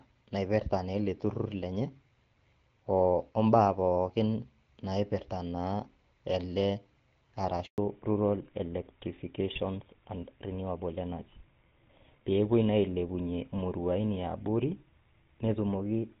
naipirta neele turrur lenye oo mbaa pookin naipirta naa ele arashu rural electrifications and renewable energy. Peepuoi naa ailepunye imuruain eabori netumoki